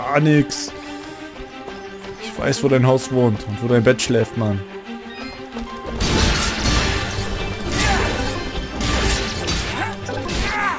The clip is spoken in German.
gar nichts. Ich weiß, wo dein Haus wohnt und wo dein Bett schläft, Mann.